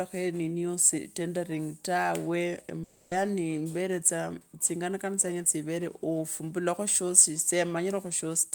enini tenderina tawe. imbula yaani mbere tsa tsinganakani. yaani tswere off mbulakho shosishe manyirekho shosi